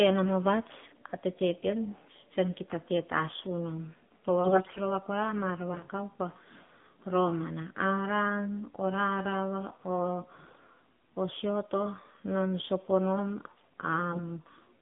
tena vats vei kora ma ar vakav avats o rarava o siot a